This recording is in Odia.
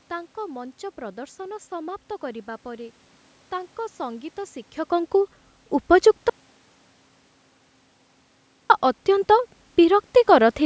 ତାଙ୍କ ମଞ୍ଚ ପ୍ରଦର୍ଶନ ସମାପ୍ତ କରିବା ପରେ ତାଙ୍କ ସଙ୍ଗୀତ ଶିକ୍ଷକଙ୍କୁ ଉପଯୁକ୍ତ ଅତ୍ୟନ୍ତ ବିରକ୍ତିକର